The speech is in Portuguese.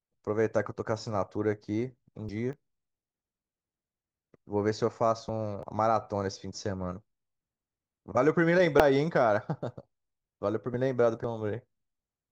aproveitar que eu tô com a assinatura aqui em dia. Vou ver se eu faço um- uma maratona esse fim de semana. Valeu por me lembrar aí, hein, cara. Valeu por me lembrar do Prisão Homem.